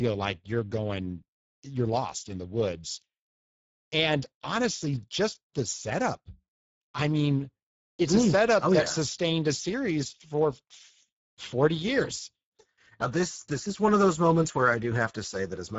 feel like you're going, you're lost in the woods. And honestly, just the setup. I mean, it's mm. a setup oh, that yeah. sustained a series for 40 years. Now this this is one of those moments where I do have to say that as much